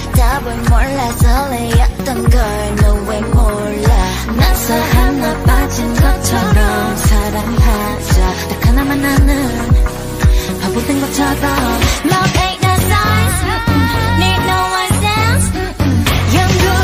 답을 몰라 설레였던 걸너왜 몰라 난 사람 나빠진